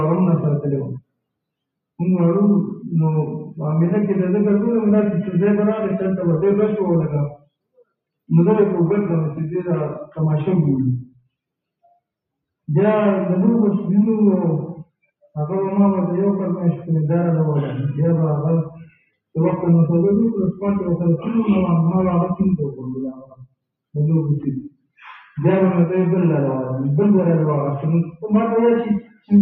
بابا هم راسره تللی وو مونږ وړو نو میله کې د ده کتلو مو داسې چې ځای به راغی چېرته به ډېر رش ولګه نو دا به پروګرام کړم چې دې دا تماشه وګوري بیا د نورو مشرینو هغه ما ورته یو کړ دار راوړل بیا به هغه د وخت په مسابقه کې پر سپاټ او سره ټول نو ما هغه څنګه وکړو دا نو نو بوتي بیا به مې بل راوړل بل راوړل نو ما ته وایي چې